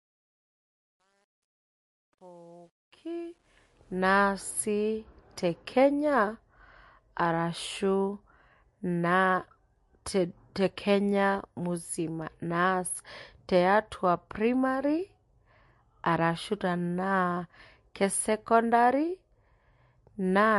ntemat poki naasi tekenya ashu tebkenya musima ashu naasi tiatua primary ashu secondary